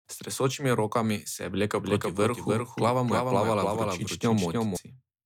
S tresočimi rokami se je vlekel proti vrhu, glava mu je plavala v vročični omotici.